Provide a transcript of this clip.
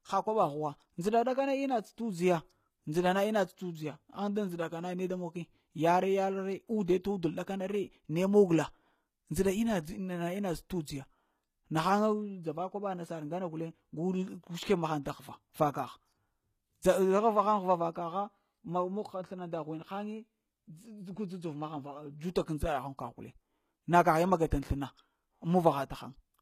ha kwaɓaghwa, ndzeɗa ɗaka na ina dzə t'udz ya, ndzeɗa ina dzə t'udzə ya ŋ daŋ ndzəŋa ka na ne da mog ki yare-yarəl re ude-t'udale ɗakanare, ne mog la ndzeɗa ina, zle t'udze ya, neghaŋ eh dzara koɓa nasar ŋgane guleŋ gol kor mahaŋ da ghra va kagh zər tsahab haŋ həva va kagha na mog, haŋ sləna nda hil haŋge gu da dzor mahaŋ t' ndzəɗa haŋ kagh guleŋ. Na kaghe maga taŋ sləna muvagha taghaŋ